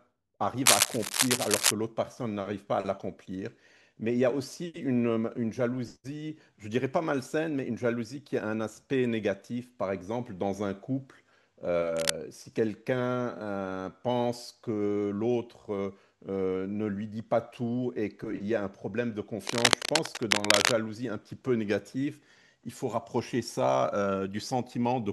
arrive à accomplir alors que l'autre personne n'arrive pas à l'accomplir. Mais il y a aussi une, une jalousie, je dirais pas malsaine, mais une jalousie qui a un aspect négatif. Par exemple, dans un couple, euh, si quelqu'un euh, pense que l'autre... euh, euh, ne lui dit pas tout et qu'il y a un problème de confiance. Je pense que dans la jalousie un petit peu négative, il faut rapprocher ça euh, du sentiment de